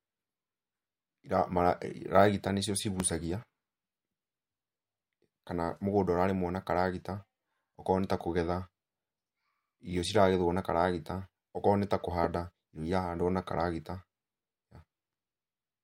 ragita nĩcio cigucagia kana mũgũnda ũrarĩmwo na karagita. Okorwo nĩta kũgetha, irio ciragethwo na karagita. Okorwo nĩta kũhanda irio irahandwo na karagita. Pause